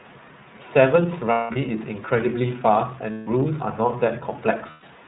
sevens Rugby is incredibly fast and rules are not that complex